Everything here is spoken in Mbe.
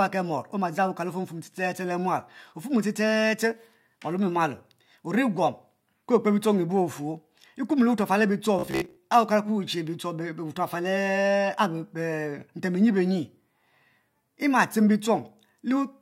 kegilimor odzang wukal ofuom ste ste ste le mual ofuomo ste ste ste e mual omimalo ori puom bituong ibu ofuo, ikuo le wurafal e bitchong fe e okara beku ki wutrafal e nten benyi benyi emmaten bitchong le